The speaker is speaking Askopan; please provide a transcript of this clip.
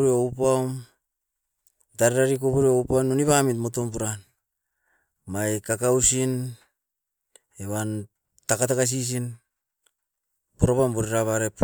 koporio upaum, darari koporio upam nonibamit moton puran. Mai kakausin evan takataka sisin poropam borira barep